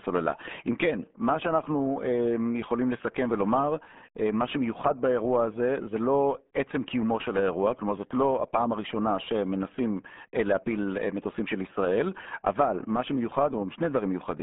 סוללה. אם כן, מה שאנחנו אמ, יכולים לסכם ולומר, אה, מה שמיוחד באירוע הזה, זה לא עצם קיומו של האירוע, כלומר זאת לא הפעם הראשונה שמנסים אה, להפיל מטוסים של ישראל, אבל מה שמיוחד, או שני דברים מיוחדים,